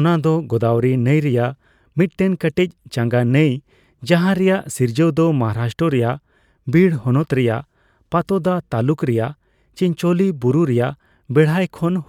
ᱫᱚ ᱜᱳᱫᱟᱵᱚᱨᱤ ᱱᱟᱹᱭ ᱨᱮᱭᱟᱜ ᱢᱤᱫᱴᱮᱱ ᱠᱟᱹᱴᱤᱡ ᱪᱟᱝᱜᱟ ᱱᱟᱹᱭ ᱡᱟᱦᱟᱸ ᱨᱮᱭᱟᱜ ᱥᱤᱨᱡᱟᱹᱣ ᱫᱚ ᱢᱟᱦᱟᱨᱟᱥᱴᱨᱚ ᱨᱮᱭᱟᱜ ᱵᱤᱲ ᱦᱚᱱᱚᱛ ᱨᱮᱭᱟᱜ ᱯᱟᱛᱳᱫᱟ ᱛᱟᱹᱞᱩᱠ ᱨᱮᱭᱟᱜ ᱪᱤᱱᱪᱳᱞᱤ ᱵᱩᱨᱩ ᱨᱮᱭᱟᱜ ᱵᱮᱲᱦᱟᱭ ᱠᱷᱚᱱ